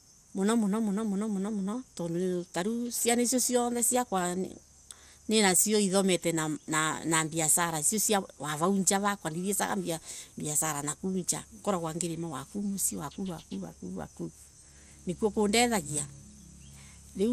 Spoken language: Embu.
Muno muno muno tondo ta riu ciana icio ciakwa ninasio ithomete na biashama cia vau gwakwa jaa, ngoragwa ngirima wav au vakwa nikuo kudethagia.